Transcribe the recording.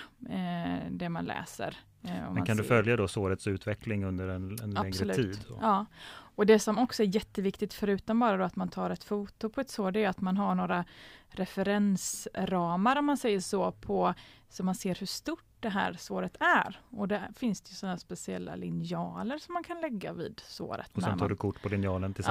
eh, det man läser. Eh, men kan ser. du följa då sårets utveckling under en, en längre tid? Absolut. Ja, och det som också är jätteviktigt, förutom bara att man tar ett foto på ett sår, det är att man har några referensramar, om man säger så, på, så man ser hur stort det här såret är. Och där finns det sådana speciella linjaler som man kan lägga vid såret. Och sen tar du kort på linjalen